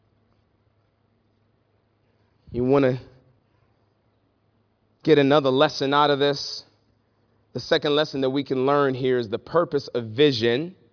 You want to get another lesson out of this? The second lesson that we can learn here is the purpose of vision.